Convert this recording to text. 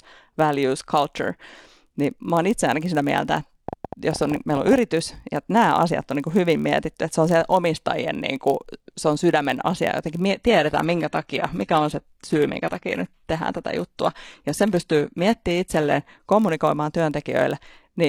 values, culture. Niin mä oon itse ainakin sitä mieltä, että jos on, niin meillä on yritys, ja nämä asiat on niin kuin hyvin mietitty, että se on se omistajien, niin kuin, se on sydämen asia, jotenkin tiedetään minkä takia, mikä on se syy, minkä takia nyt tehdään tätä juttua. Jos sen pystyy miettimään itselleen, kommunikoimaan työntekijöille, niin